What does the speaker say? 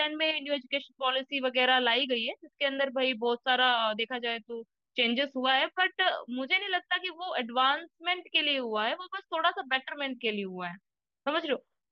recent में new education policy वगैरह लाई गई है जिसके अंदर भाई बहुत सारा अ, देखा जाए तो चेंजेस हुआ है बट मुझे नहीं लगता कि वो एडवांसमेंट के लिए हुआ है वो बस थोड़ा सा बेटरमेंट के लिए हुआ है समझ रहे हो